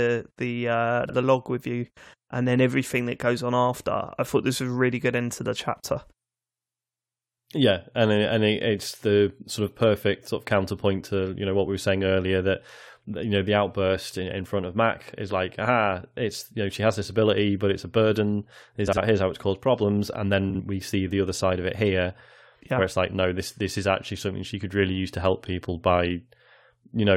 the the uh, the log with you, and then everything that goes on after. I thought this was a really good end to the chapter. Yeah, and it, and it, it's the sort of perfect sort of counterpoint to you know what we were saying earlier that you know the outburst in, in front of Mac is like ah it's you know she has this ability but it's a burden is that here's how it's caused problems and then we see the other side of it here yeah. where it's like no this this is actually something she could really use to help people by you